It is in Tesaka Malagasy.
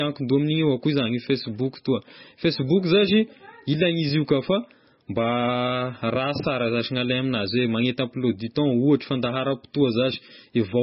hiankin-doha ame io a koa zagny facebook toa, facebook zashy ilaigna izy koa fa mba raha sara zashy ny halay aminazy hoe magnety emploi du temps ohatry fandaharam-potoa zashy, e